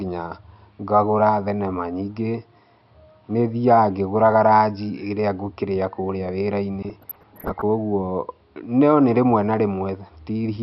nginya ngagũra thenema ningĩ nĩthiaga ngĩgũraga ranji ĩrĩa ngũkĩrĩa kũrĩa wĩra-inĩ, na kuoguo no nĩ rĩmwe na rĩmwe ti